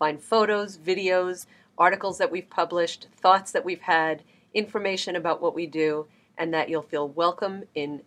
find photos, videos, articles that we've published, thoughts that we've had, information about what we do, and that you'll feel welcome in